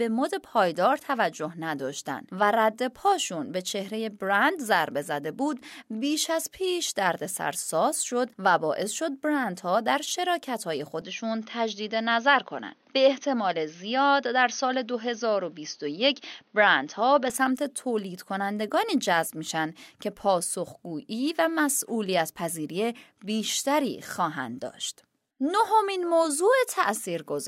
مد پایدار توجه نداشتند و رد پاشون به چهره برند ضربه زده بود بیش از پیش درد ساز شد و باعث شد برندها در شراکت های خودشون تجدید نظر کنند به احتمال زیاد در سال 2021 برندها به سمت تولید کنندگانی جذب میشن که پاسخگویی و مسئولیت پذیری بیشتری خواهند داشت. نهمین موضوع تاثیرگذار